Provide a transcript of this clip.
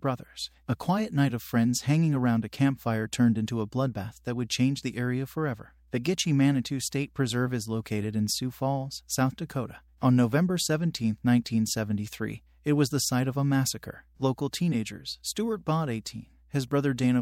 brothers. A quiet night of friends hanging around a campfire turned into a bloodbath that would change the area forever. The Gitchie Manitou State Preserve is located in Sioux Falls, South Dakota. On November 17, 1973, it was the site of a massacre. Local teenagers, Stuart Bod, 18, his brother Dana,